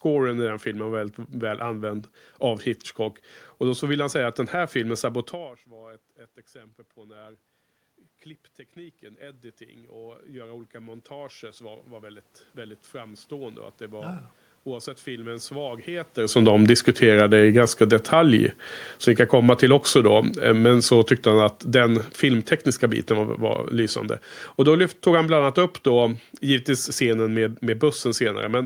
Scoren i den filmen var väldigt väl använd av Hitchcock. Och då så vill han säga att den här filmen, Sabotage, var ett, ett exempel på när klipptekniken, editing och göra olika montages var, var väldigt, väldigt framstående. Och att det var... Ja oavsett filmens svagheter som de diskuterade i ganska detalj. Som vi kan komma till också då. Eh, men så tyckte han att den filmtekniska biten var, var lysande. Och då lyft, tog han bland annat upp då, givetvis scenen med, med bussen senare. Men, men